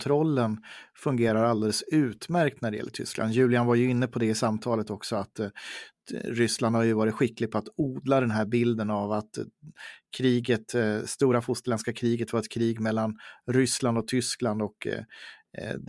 kontrollen fungerar alldeles utmärkt när det gäller Tyskland? Julian var ju inne på det i samtalet också, att eh, Ryssland har ju varit skicklig på att odla den här bilden av att eh, kriget, eh, stora fosterländska kriget var ett krig mellan Ryssland och Tyskland och